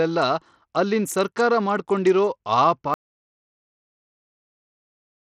ಅಲ್ಲಿನ್ ಸರ್ಕಾರ ಮಾಡ್ಕೊಂಡಿರೋ ಆ ಪಾಟಿ ಆಘಾತ